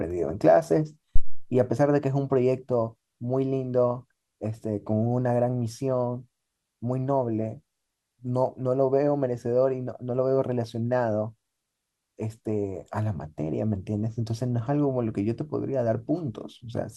aprendido en clases. Y a pesar de que es un proyecto muy lindo, este, con una gran misión, muy noble, no, no lo veo merecedor y no, no lo veo relacionado este, a la materia, ¿me entiendes? Entonces no es algo como lo que yo te podría dar puntos. O sea,